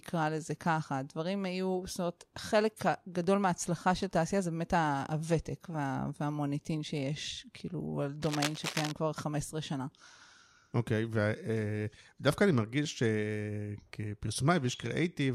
נקרא לזה ככה. הדברים היו, זאת אומרת, חלק גדול מההצלחה של תעשייה זה באמת הוותק וה, והמוניטין שיש, כאילו, על דומיין שקיים כבר 15 שנה. אוקיי, okay, ודווקא אה, אני מרגיש שכפרסומאי ויש קריאייטיב